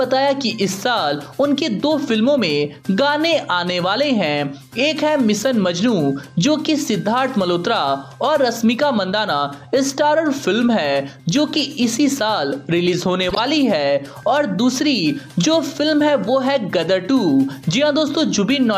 बताया कि इस साल उनके दो फिल्मों में गाने आने वाले हैं एक है मिशन मजनू जो कि सिद्धार्थ मल्होत्रा और रश्मिका मंदाना स्टारर फिल्म है जो कि इसी साल रिलीज होने वाली है और दूसरी जो फिल्म है वो है गदर टू जी हाँ दोस्तों जुबिन